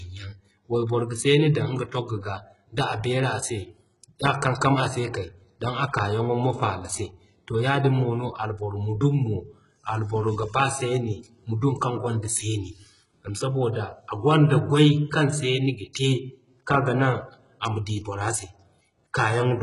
yaŋ. Wayboro ga Seeni dan nga dog ga d'a beeri a se. D'a kankam a se don a k'a yaŋo ma faala se. To yaadin no alboro mudun mo, alboro ga b'a Seeni, mudun kaŋ gwanda Seeni zama saboda a gonda gway kaŋ Seeni ga te kaŋ ga nan ama d'i bora se kaayaŋo